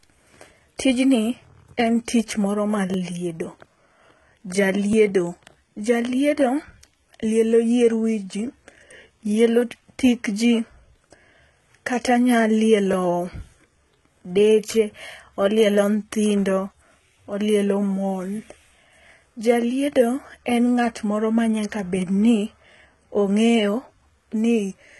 Tijni en tich moro mar liedo. Jaliedo jaliedo lielo yier wiji, lielo tik jii kata nya lielo deche, olielo nyithindo, olielo mon. Jaliedo en ng'at moro ma nyaka bed ni ong'eyo ni